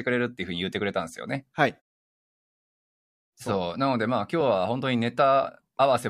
くれるっていうふうに言ってくれたんですよね。はい。そう。なので、まあ、今日は本当にネタ合わせ